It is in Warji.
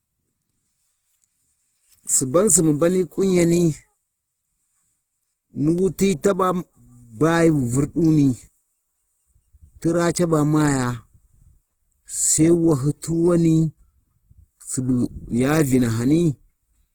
﻿Suban Subu mbani kwinyani ni Wuti taba Baaya bu Vurduni, niraa caba maaya, Sai wahatuwani Subu ya virahani